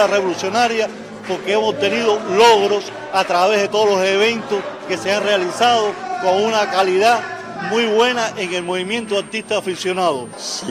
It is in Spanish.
Revolucionarias porque hemos tenido logros a través de todos los eventos que se han realizado con una calidad muy buena en el movimiento artista aficionado.